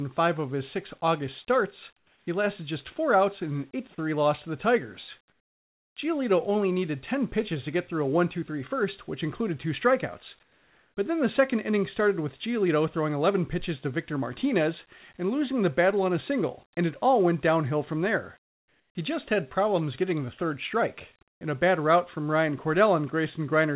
in five of his six August starts, he lasted just four outs in an 8 3 loss to the Tigers. Giolito only needed 10 pitches to get through a 1 2 3 first, which included two strikeouts. But then the second inning started with Giolito throwing 11 pitches to Victor Martinez and losing the battle on a single, and it all went downhill from there. He just had problems getting the third strike, and a bad route from Ryan Cordell on Grayson Greiner's